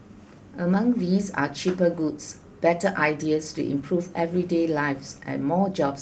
among these are cheaper goods better ideas to improve everyday lives and more jobs